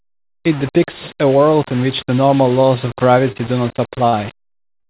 It depicts a world in which the normal laws of gravity do not apply.